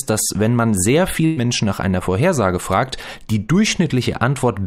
dass wenn man sehr viele Menschen nach einer Vorhersage fragt, die durchschnittliche Antwort